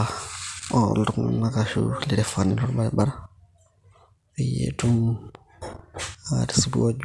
ooldere fani ashu loo iltung'anak lo baribara , peyie etum atisipu ajo